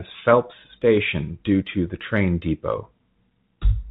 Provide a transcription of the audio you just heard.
Phelps Station due to the train depot.